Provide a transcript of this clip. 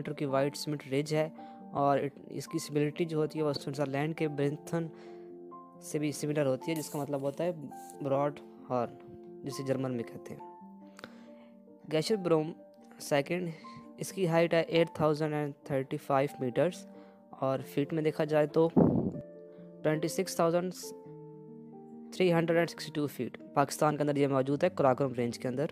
की white cement ridge है और इसकी सिमिलिटी जो होती है वह स्विट्ज़रलैंड के ब्रिंथन से भी सिमिलर होती है जिसका मतलब होता है ब्रॉड हॉर्न जिसे जर्मन में कहते हैं गैशर ब्रोम सेकेंड इसकी हाइट है eight thousand and thirty five metres और फीट में देखा जाए तो twenty six thousand three hundred and sixty two feet Pakistan के अंदर ये मौजूद है कराक्रम रेंज के अंदर